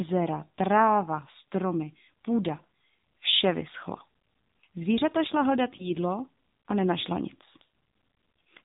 jezera, tráva, stromy, půda, vše vyschlo. Zvířata šla hledat jídlo a nenašla nic.